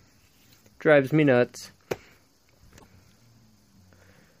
drives me nuts